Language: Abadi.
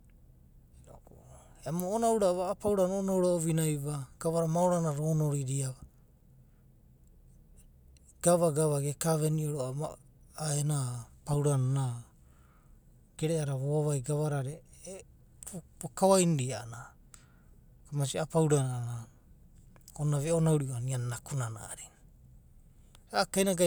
Ema a’a paurana o’onaurava, gavana moara, nada onoridava, gava gava geka venio va, a’a ena, paurana ena gereada vo vavaiva e vokau’ainida a’anana kamasia a’a paurana a’anana ve onau rio a’a naku nana a’anana. A’a kainagaina